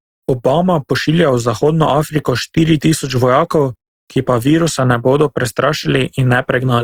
Obama pošilja v zahodno Afriko štiri tisoč vojakov, ki pa virusa ne bodo prestrašili in ne pregnali.